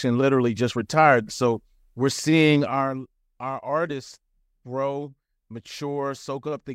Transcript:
literally just retired. So we're seeing our our artists grow, mature, soak up the